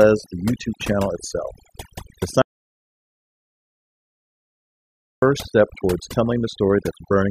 as the YouTube channel itself. To sign first step towards telling the story that's burning